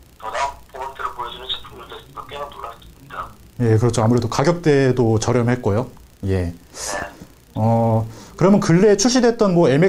더 나은 퍼포먼스를 보여주는 제품들도 있어서 꽤나 놀랐습니다. 예, 그렇죠. 아무래도 가격대도 저렴했고요. 예. 네. 어, 그러면 근래에 출시됐던 뭐